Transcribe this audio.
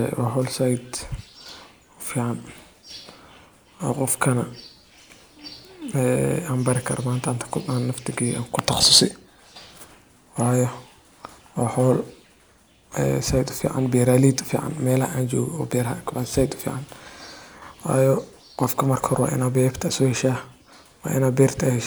waa howl zaid u fican. Qofka marka hore, Beeraleydu waa laf-dhabarta nolosha bulshooyinka badankood, maadaama ay ka shaqeeyaan soo saarista cuntooyinka aasaasiga